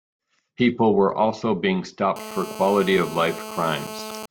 People were also being stopped for quality of life crimes.